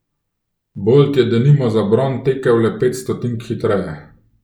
Bolt je denimo za bron tekel le pet stotink hitreje!